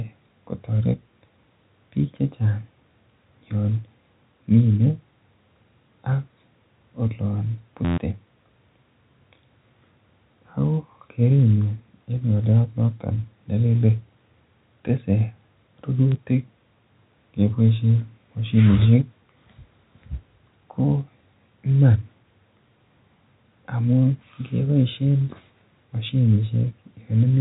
kptaret piik che chang' yan mine ak olan pute. Ako en kerenyun ne apwaten le le tese rurutik kepaishen mosinisiek. Ko iman amun ngepaishen mosinisiek one